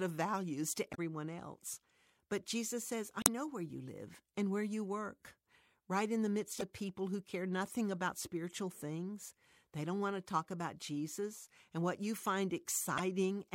of values to everyone else. But Jesus says, I know where you live and where you work right in the midst of people who care nothing about spiritual things. They don't want to talk about Jesus, and what you find exciting